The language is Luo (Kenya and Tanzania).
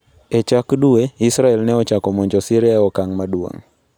E chak dwe Israel ne ochako monjo Syria e okang ' maduong '.